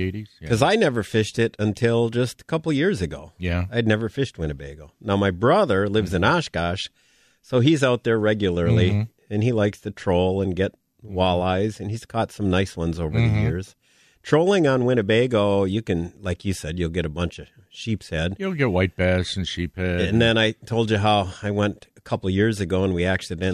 '80s. Because yeah. I never fished it until just a couple years ago. Yeah, I'd never fished Winnebago. Now my brother lives mm-hmm. in Oshkosh, so he's out there regularly, mm-hmm. and he likes to troll and get walleyes, and he's caught some nice ones over mm-hmm. the years. Trolling on Winnebago, you can, like you said, you'll get a bunch of sheep's head. You'll get white bass and sheep head. And then I told you how I went a couple years ago and we accident